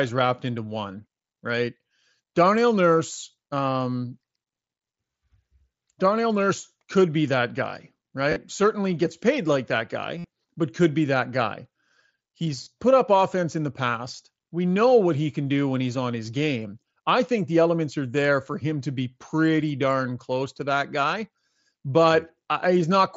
wrapped into one, right? Darnell Nurse, um, Darnell Nurse could be that guy, right? Certainly gets paid like that guy, but could be that guy. He's put up offense in the past. We know what he can do when he's on his game. I think the elements are there for him to be pretty darn close to that guy, but I, uh, he's not